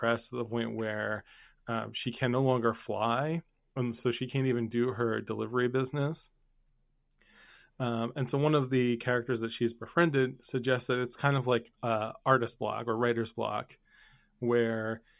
depressed to the point where um, she can no longer fly, and so she can't even do her delivery business. Um, and so one of the characters that she's befriended suggests that it's kind of like a artist block or writer's block, where